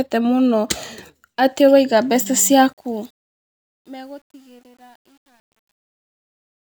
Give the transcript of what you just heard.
mũno atĩ waiga mbeca ciake, megũtigĩrĩra i handũ harĩa ciagĩrĩire,